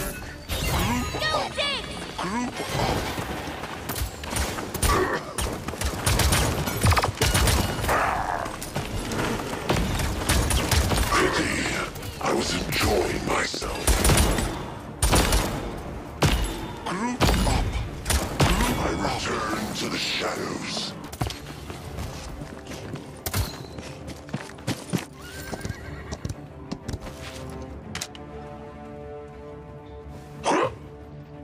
group up. I was enjoying myself. Group up. Group I return to the shadows.